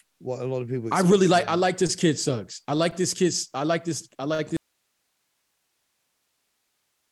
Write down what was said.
what a lot of people. I really like. I like this kid Suggs. I like this kid. I like this. I like this